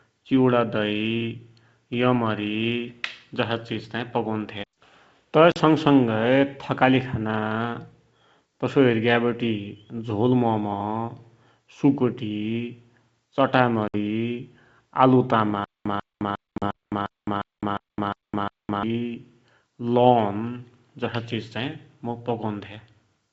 च्युडा दै, यमरी जसा चिज चाही पकुन्थ्या । तै संगसंगै थकाली खाना, तसोइ हेरिग्याबटी झोल मम, सुकुटी, चटामरी, आलुतामा, लौन जसा चिज चाही मुइ पकुन्थ्या ।